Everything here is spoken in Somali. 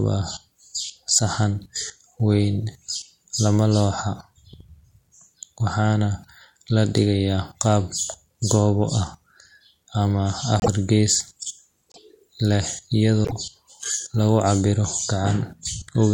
shubaa saxan wayn ama looxa, waxaana laga dhigayaa qaab goobo ah ama afar gees leh iyadoo lagu cabbiro gacan.